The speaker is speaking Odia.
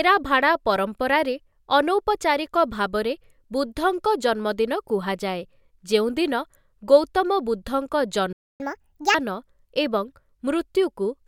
ଥେରାଭାଡା ପରମ୍ପରାରେ, ଅନୌପଚାରିକ ଭାବରେ ବୁଦ୍ଧଙ୍କ ଜନ୍ମଦିନ କୁହାଯାଏ ।ଯେଉଁଦିନ ଗୌତମ ବୁଦ୍ଧଙ୍କ ଜନ୍ମ, ଜ୍ଞାନ ଏବଂ ମୃତ୍ୟୁକୁ